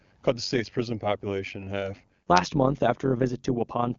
cut the state's prison population in half. Last month, after a visit to Waupun